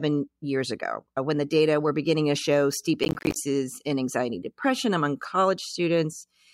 seven years ago uh, when the data were beginning to show steep increases in anxiety depression among college students